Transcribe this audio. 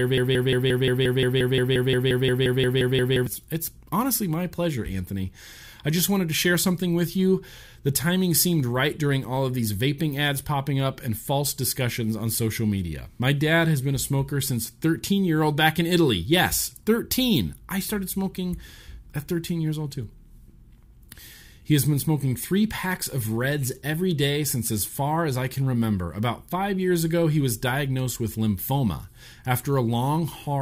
it's it's honestly my pleasure, Anthony. I just wanted to share something with you. The timing seemed right during all of these vaping ads popping up and false discussions on social media. My dad has been a smoker since 13 year old back in Italy. Yes, 13. I started smoking at 13 years old too." He has been smoking three packs of Reds every day since as far as I can remember. About five years ago, he was diagnosed with lymphoma. After a long, hard